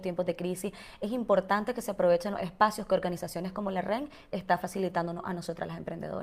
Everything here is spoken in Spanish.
tiempos de crisis, es importante que se aprovechen los espacios que organizaciones como la REN está facilitándonos a nosotras las emprendedoras.